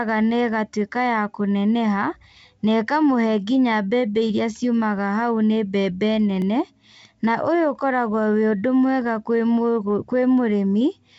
na ĩgatuĩka ya kũneneha na ĩkamũhe nginya mbembe irĩa ciumaga hau nĩ mbembe nene. Na ũyũ ũkoragwo wĩ ũndũ mwega kwĩ mũrĩmi,